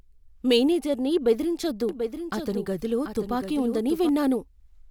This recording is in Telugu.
మేనేజర్ని బెదిరించొద్దు. అతని గదిలో తుపాకీ ఉందని విన్నాను.